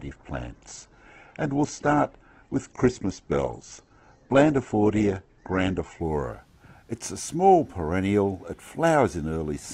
native plants, and we'll start with Christmas bells, Blandfordia grandiflora. It's a small perennial, it flowers in early